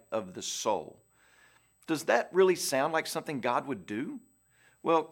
of the soul. Does that really sound like something God would do? Well,